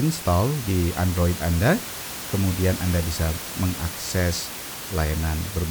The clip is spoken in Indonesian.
install di Android Anda. Kemudian Anda bisa mengakses layanan